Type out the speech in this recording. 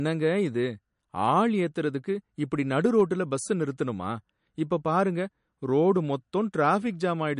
என்னங்க இது! ஆள் ஏத்தறதுக்கு இப்படி நடு ரோட்டுல பஸ்ஸ நிறுத்தணுமா? இப்ப பாருங்க ரோடு மொத்தமும் ட்ராஃபிக் ஜாம்